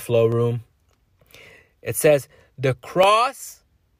room. It says, The cross